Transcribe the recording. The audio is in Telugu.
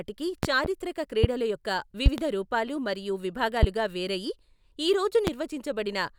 నాటికి, చారిత్రక క్రీడల యొక్క వివిధ రూపాలు మరియు విభాగాలుగా వేరయి, ఈ రోజు నిర్వచించబడిన